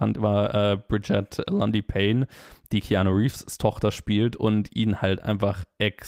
fand, war äh, Bridget Lundy Payne, die Keanu Reeves Tochter spielt und ihn halt einfach